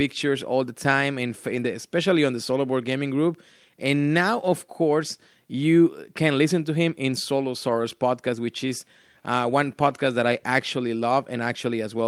pictures all the time, in, in the, especially on the Solo Board Gaming Group. And now, of course, you can listen to him in Solosaurus podcast, which is uh, one podcast that I actually love and actually as well